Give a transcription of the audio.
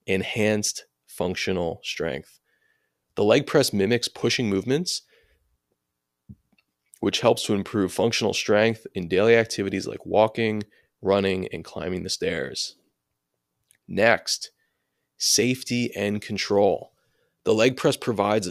enhanced functional strength. The leg press mimics pushing movements, which helps to improve functional strength in daily activities like walking, running, and climbing the stairs. Next, safety and control. The leg press provides